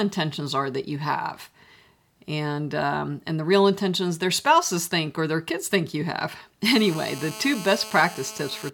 intentions are that you have and um, and the real intentions their spouses think or their kids think you have. Anyway, the two best practice tips for